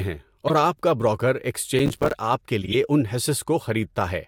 ہیں اور آپ کا بروکر ایکسچینج پر آپ کے لیے ان حصص کو خریدتا ہے۔